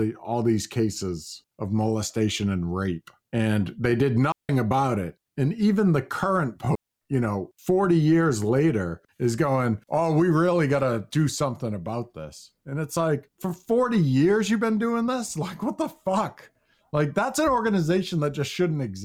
the all these cases of molestation and rape, and they did nothing about it. And even the current pope, you know, 40 years later, is going, Oh, we really got to do something about this. And it's like, for 40 years, you've been doing this? Like, what the fuck? Like that's an organization that just shouldn't